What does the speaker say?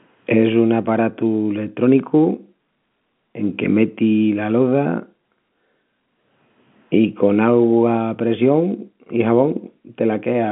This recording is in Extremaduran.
Es un aparatu letrónicu en que meti la loza i con augua a pressión i xabón te la quea